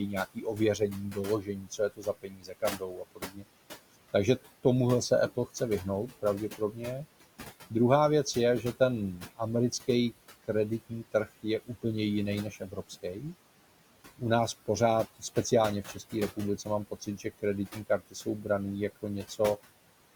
nějaký ověření, doložení, co je to za peníze, kam jdou a podobně. Takže tomuhle se Apple chce vyhnout pravděpodobně. Druhá věc je, že ten americký kreditní trh je úplně jiný než evropský. U nás pořád, speciálně v České republice, mám pocit, že kreditní karty jsou braný jako něco,